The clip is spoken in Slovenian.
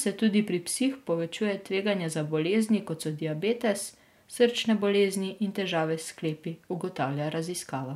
se tudi pri psih povečuje tveganje za bolezni, kot so diabetes, srčne bolezni in težave s sklepi, ugotavlja raziskava.